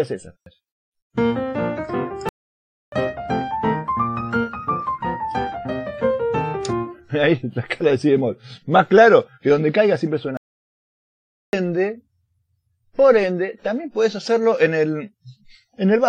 es esa. Ahí la escala de si bemol. Más claro que donde caiga siempre suena ende, por ende, también puedes hacerlo en el, en el